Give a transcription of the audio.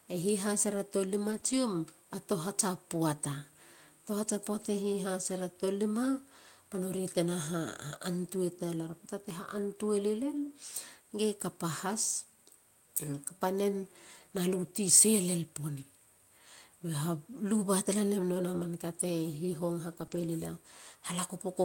Hihasera tolima tsiom a tohats a poata. tohats a poate hihasera tolima. bate nori tena ha antuei talar. Poata te ha antuei lilen ge kapa has. kapanen nalu ti se len poni. lo luba talema man kate hihong hakape lila. halakopo.